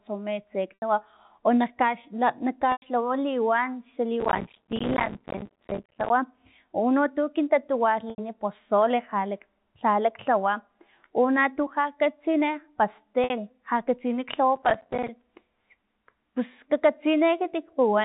consome tsek tlawa o nakkag- na- nakkaxlawa liwan xa liwa xtilan tse tse tlawa uno tu kintatuwarlini pozole lhala jalak tlawa untu na jak katsini pastel ja katsini tlawa pastel pus ka katsini ekit puwan